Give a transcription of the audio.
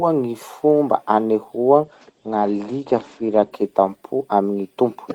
gny fomba anehoa gn'alika firaketam-po amin'ny tompony?